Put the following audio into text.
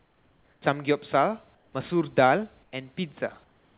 Samgyeopsal Masoor Dal and Pizza